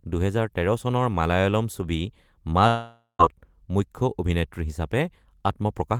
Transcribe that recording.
২০১৩ চনৰ মালায়ালম ছবি 'মাদ ডেদ'ত মুখ্য অভিনেত্ৰী হিচাপে আত্মপ্ৰকাশ